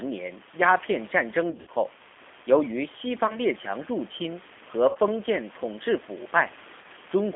年鸦片战争以后，由于西方列强入侵和封建统治腐败，中